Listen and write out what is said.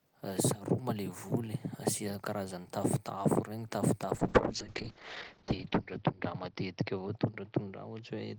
saroma le voly, asia karazan'ny tafotafo regny, tafotafo bozaky, de tondratondraha matetiky avao, tondratondraha ohatsy hoe